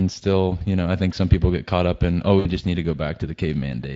and still you know i think some people get caught up in oh we just need to go back to the caveman days